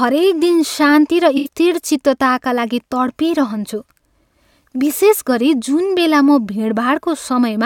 हरेक दिन शान्ति र स्थिरचित्तताका लागि तड्पिरहन्छु विशेषगरी जुनबेला म भिडभाडको समयमा